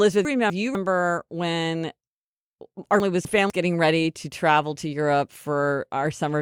Elizabeth, you remember when our family was getting ready to travel to Europe for our summer